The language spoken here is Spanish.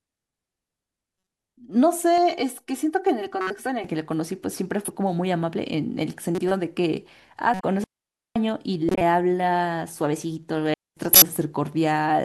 No sé, es que siento que en el contexto en el que le conocí, pues siempre fue como muy amable en el sentido de que, ah, conoces extraño y le hablas suavecito, tratas de ser cordial,